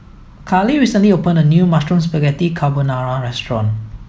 Carlee recently opened a new Mushroom Spaghetti Carbonara restaurant